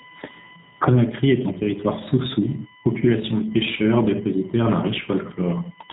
Conakry est en territoire soussou, population de pêcheurs, dépositaire d'un riche folklore.